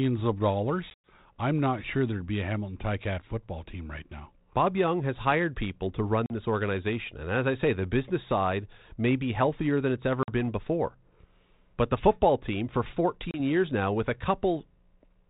of dollars I'm not sure there'd be a Hamilton Ticat football team right now. Bob Young has hired people to run this organization. And as I say, the business side may be healthier than it's ever been before. But the football team, for 14 years now, with a couple